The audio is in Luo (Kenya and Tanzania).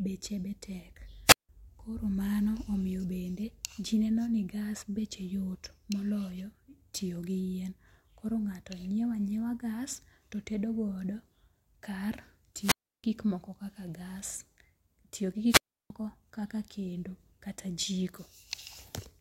beche be tek. Koro mano omiyo bende ji neno ni gas beche yot moloyo tiyo gi yien. Koro ng'ato ng'iewo ang'iewa gas to tedogodo kar gik moko kaka gas tiyo gi moko kaka kendo kata jiko.